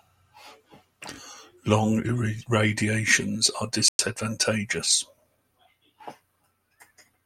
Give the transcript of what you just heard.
Long irradiations are disadvantageous.